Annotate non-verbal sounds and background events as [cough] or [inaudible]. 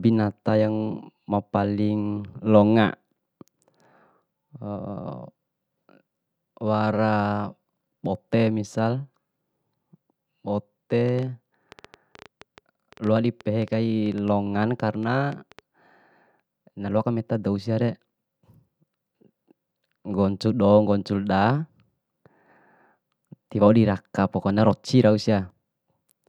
binata yang mapaling longa [hesitation] wara bote misal, bote loa dipehe kai longana karena na loa kamenta dou siare. Nggoncu do nggoncul da, tiwau diraka pokona roci rau sia,